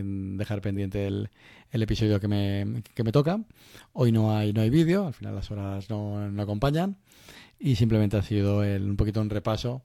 sin dejar pendiente el, episodio que me, toca. Hoy no hay, no hay vídeo, al final las horas no, acompañan. Y simplemente ha sido un poquito un repaso